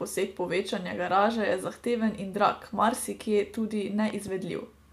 poseg povečanja garaže je zahteven in drag, marsikje tudi neizvedljiv.